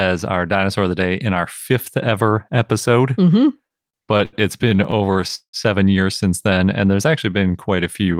as our dinosaur of the day in our fifth ever episode. Mm-hmm but it's been over seven years since then, and there's actually been quite a few